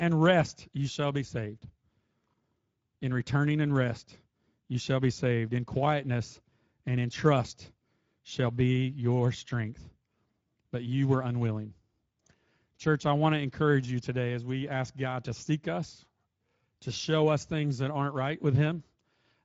and rest, you shall be saved. In returning and rest, you shall be saved. In quietness and in trust shall be your strength. But you were unwilling. Church, I want to encourage you today as we ask God to seek us, to show us things that aren't right with Him,